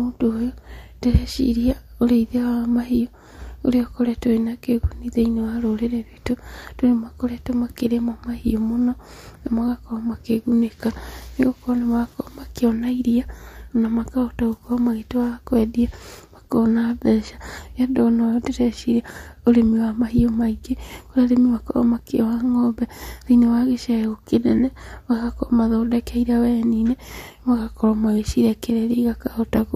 mũndũ ũyũ, ndĩreciria ũrĩithia wa mahiũ ũrĩa ũkoretwo wĩna kĩguni thĩinĩ wa rũrĩrĩ rwitũ, andũ nĩ makoretwo makĩrĩma mahiũ mũno, na magakorwo makĩgunĩka, nĩ gũkorwo nĩ marakorwo makĩona iriia, ona makahota gũkorwo magĩtwara kwendia makona mbeca, rĩrĩ ndona ũũ ndĩreciria, ũrĩmi wa mahiũ maingĩ kũrĩa arĩmi makoragwo makĩoha ng'ombe, thĩinĩ wa gĩcegũ kĩnene, magakorwo mathondekeire weni-inĩ, magakorwo magĩcirekereria ikahota